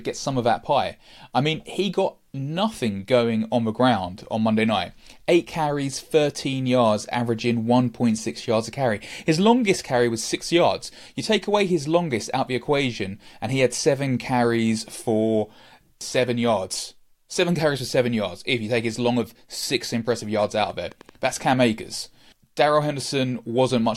get some of that pie. I mean, he got nothing going on the ground on Monday night. Eight carries, 13 yards, averaging 1.6 yards a carry. His longest carry was six yards. You take away his longest out the equation, and he had seven carries for seven yards. Seven carries for seven yards, if you take his long of six impressive yards out of it. That's Cam Akers. Darrell Henderson wasn't much